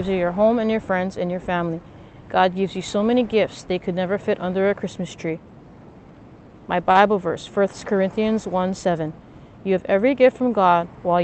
you your home and your friends and your family. God gives you so many gifts they could never fit under a Christmas tree. My Bible verse, 1 Corinthians 1 7. You have every gift from God while